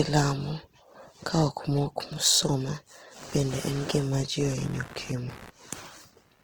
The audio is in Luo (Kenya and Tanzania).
lamo ka omok msuma bende en gima ji hinyo timo.